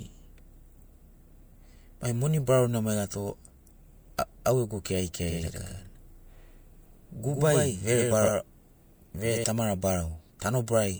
mai moni baruna, moni maiga tu a a- au gegu kiragikiragi dagarana gubai verebara vere tamara barau tanobarai